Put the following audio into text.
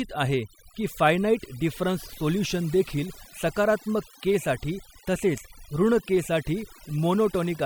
आहे की finite difference solution देखील सकारात्मक के साठी तसेच ऋण के साठी मोनोटोनिकआहे.